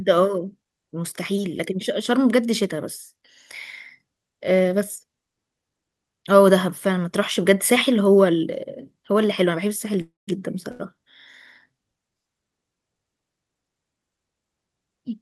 اه مستحيل لكن ش- شرم بجد شتاء بس آه بس اه دهب فعلا ما تروحش بجد ساحل هو ال... هو اللي حلو انا بحب الساحل جدا بصراحة